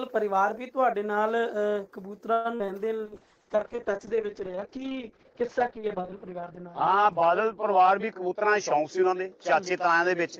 ਪਰਿਵਾਰ ਵੀ ਤੁਹਾਡੇ ਨਾਲ ਕਬੂਤਰਾਂ ਨੂੰ ਲੈਣ ਦੇ ਕਰਕੇ ਟੱਚ ਦੇ ਵਿੱਚ ਰਿਹਾ ਕਿ ਕਿੱਸਾ ਕੀ ਹੈ ਬਾਦਲ ਪਰਿਵਾਰ ਦੇ ਨਾਲ ਹਾਂ ਬਾਦਲ ਪਰਿਵਾਰ ਵੀ ਕਬੂਤਰਾਂ ਸ਼ੌਂਕ ਸੀ ਉਹਨਾਂ ਦੇ ਚਾਚੇ ਤਾਇਆਂ ਦੇ ਵਿੱਚ